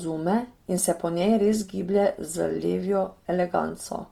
razume in se po njej res giblje z levjo eleganco.